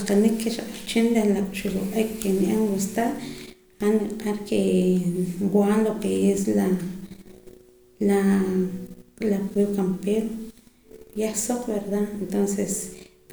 pahqanik ke xaq'ar cha wehchin reh la k'uxb'al wa'ak ke ni'an gustar han niq'ar ke nwaa lo ke es la la pollo campero yah suq verda entonce